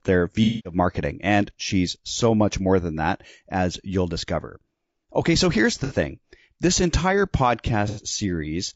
their VP marketing. And she's so much more than that, as you'll discover. Okay, so here's the thing. This entire podcast series